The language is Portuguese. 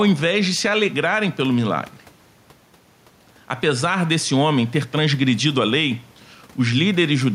invés de se alegrarem pelo milagre. Apesar desse homem ter transgredido a lei, os líderes